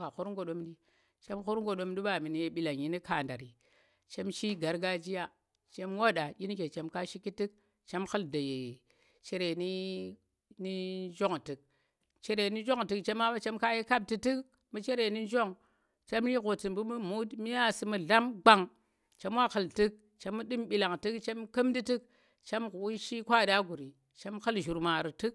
ka ghuur ngoɗomndi, chem ghur ngoɗomndi mɓami nu̱ ye mɗilƙangi nu̱ kaadari chem shi gargajiya chem waɓa ɗyi nu̱ke chem ka shiki tu̱k chem ghu̱l da ye chere nu̱ njong tu̱k, mu̱u chere nu̱ njong chem shi ghuti mu̱u chere nu̱ mut, myaasi, mu̱dlam, ghwang, chema ghu̱l tu̱k chem nɗum mɓilang tu̱k chem yi nku̱mndi tuk chem kwaɓa guuri, chem ghu̱l kirsimati tu̱k